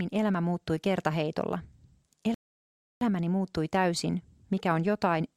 elämä muuttui kertaheitolla. Elämäni muuttui täysin, mikä on jotain,